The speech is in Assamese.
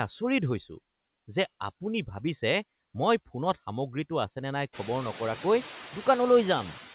আচৰিত হৈছোঁ যে আপুনি ভাবিছে মই ফোনত সামগ্ৰীটো আছেনে নাই খবৰ নকৰাকৈ দোকানলৈ যাম।